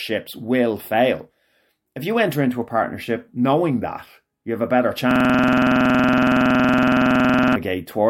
will fail if you enter into a partnership knowing that, you have a better chance navigate towards